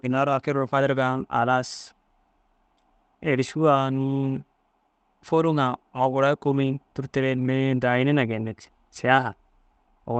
ginna ru akiru fadirga halas, êrišuu a unnu fôruu ŋa amma gura i kôomil tûrteere mire daa ini na geeyindigi siyaaha. Ogon